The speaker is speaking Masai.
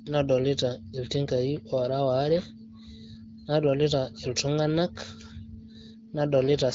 nadolita iltunganak, nadolita